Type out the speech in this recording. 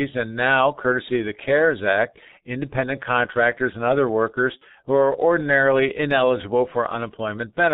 and now, courtesy of the CARES Act, independent contractors and other workers who are ordinarily ineligible for unemployment